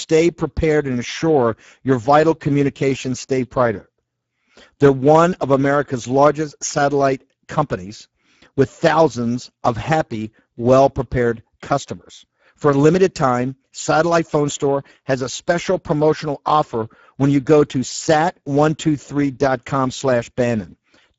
stay prepared and ensure your vital communications stay private. They're one of America's largest satellite companies with thousands of happy, well prepared customers. For a limited time, Satellite Phone Store has a special promotional offer when you go to sat123.com slash Bannon.